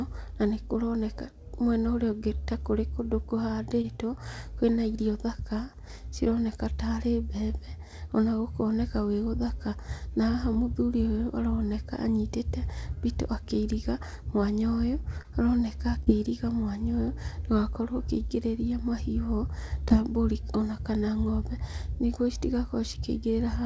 na nĩ kũroneka mwena ũria ũngĩ ta kũrĩ kũndũ kũhandĩtwo. Kwĩna irio thaka, cironeka tarĩ mbembe ona gũkoneka gwĩguthaka. Na haha mũthũrĩ ũyũ aroneka anyitĩte mbito akĩiriga mwanya ũyũ. Aroneka akĩiriga mwanya ũyũ ndũgakorwo ũkĩingĩria mahiu-ho ta mburi kana ng'ombe, nĩguo citigakorwo ikĩingĩrĩra haha